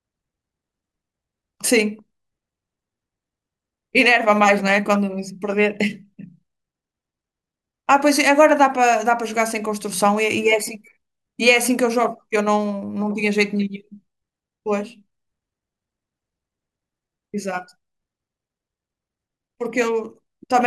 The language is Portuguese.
Sim, enerva mais, não é? Quando se perder. Ah, pois é, agora dá para dá para jogar sem construção e, e é assim, e é assim que eu jogo, porque eu não, não tinha jeito nenhum. Pois, exato. porque ele também